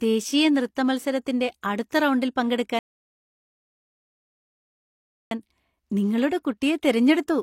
ദേശീയ നൃത്തമത്സരത്തിന്‍റെ അടുത്ത റൗണ്ടിൽ പങ്കെടുക്കാൻ നിങ്ങളുടെ കുട്ടിയെ തിരഞ്ഞെടുത്തു.